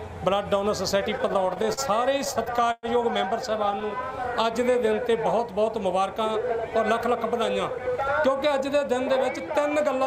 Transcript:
blood donor society Padhaur ਦੇ ਸਾਰੇ ਸਤਕਾਰਯੋਗ ਮੈਂਬਰ ਸਾਹਿਬਾਨ ਨੂੰ ਅੱਜ ਦੇ ਦਿਨ ਤੇ ਬਹੁਤ ਬਹੁਤ ਮੁਬਾਰਕਾਂ ਔਰ ਲੱਖ ਲੱਖ ਵਧਾਈਆਂ ਕਿਉਂਕਿ ਅੱਜ ਦੇ ਦਿਨ ਦੇ ਵਿੱਚ ਤਿੰਨ ਗੱਲਾਂ